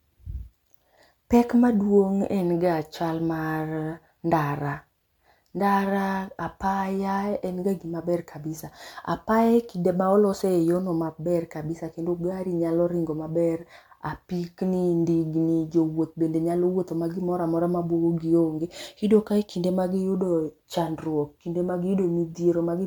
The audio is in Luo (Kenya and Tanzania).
Pek maduong' en ga chal mar ndara, ndara apaya en ga gima ber kabisa. Apaya ekinde ma olose maber kabisa kendo gari nyalo ringo maber, apikni , ndigni, jowuoth bende nyalo wuotho ma gomoro amora ma buogogi onge. Iyudo ka kinde ma giyudo chandruok, magiyudo midhiero